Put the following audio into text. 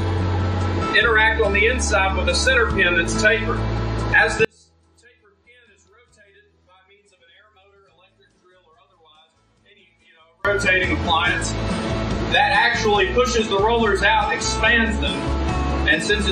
interact on the inside with a center pin that's tapered. As this tapered pin is rotated by means of an air motor, electric drill, or otherwise, any you know rotating appliance, that actually pushes the rollers out, expands them. And since